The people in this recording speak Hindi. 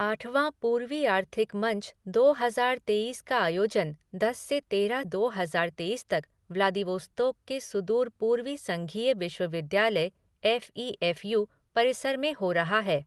आठवां पूर्वी आर्थिक मंच दो हज़ार तेईस का आयोजन दस से तेरह दो हज़ार तेईस तक व्लादिवोस्तोक के सुदूर पूर्वी संघीय विश्वविद्यालय एफ़ ई एफ़ यू परिसर में हो रहा है।